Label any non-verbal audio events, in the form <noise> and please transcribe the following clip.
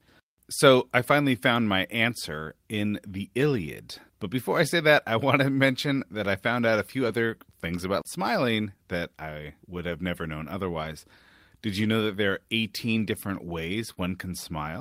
So I finally found my answer in the Iliad. But before I say that, I want to <laughs> mention that I found out a few other things about smiling that I would have never known otherwise. Did you know that there are 18 different ways one can smile?